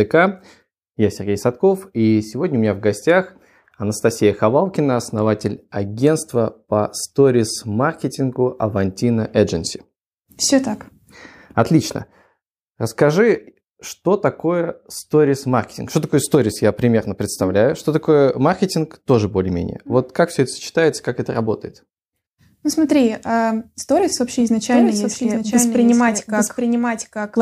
СДК». Я Сергей Садков, и сегодня у меня в гостях Анастасия Ховалкина, основатель агентства по сторис-маркетингу «Авантина Эдженси». Все так. Отлично. Расскажи, что такое сторис-маркетинг? Что такое сторис, я примерно представляю. Что такое маркетинг, тоже более-менее. Вот как все это сочетается, как это работает? Ну смотри, э, сторис вообще изначально, если воспринимать как